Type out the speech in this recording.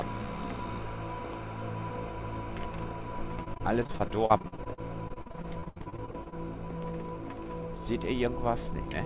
Alles verdorben. Seht ihr irgendwas? Nee, ne?